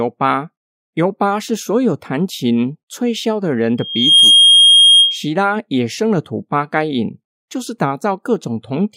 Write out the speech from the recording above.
巴，尤巴是所有弹琴、吹箫的人的鼻祖。喜拉也生了土巴该隐，就是打造各种铜